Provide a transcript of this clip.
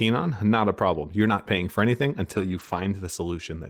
keen on. Not a problem. You're not paying for anything until you find the solution